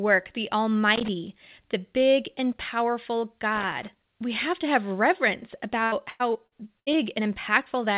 work, the Almighty, the big and powerful God. We have to have reverence about how big and impactful that